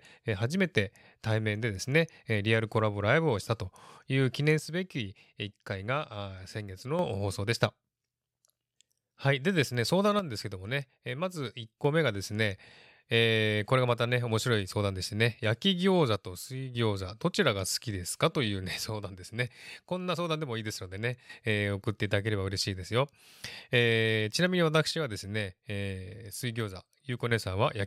初めて対面でですね、リアルコラボライブをしたという記念すべき1回が先月の放送でした。はい。でですね、相談なんですけどもね、まず1個目がですね、えー、これがまたね、面白い相談でしてね、焼き餃子と水餃子、どちらが好きですかというね、相談ですね。こんな相談でもいいですのでね、えー、送っていただければ嬉しいですよ。えー、ちなみに私はですね、え水餃子、ゆうこ姉さんは